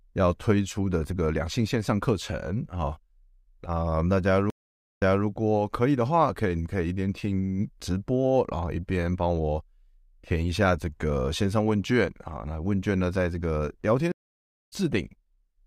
要推出的这个两性线上课程啊啊，大家如果可以的话，可以你可以一边听直播，然后一边帮我填一下这个线上问卷啊，那问卷呢在这个聊天置顶